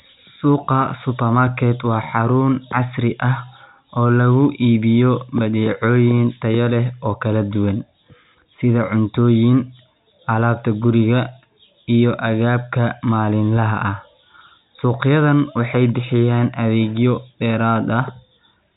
Suqa supermarket waa xarun casri ah oo lagu iibiyo badeecooyin tayo leh oo kala duwan, sida cuntooyin, alaabta guriga, iyo agabka maalinlaha ah. Suuqyadan waxay bixiyaan adeegyo dheeraad ah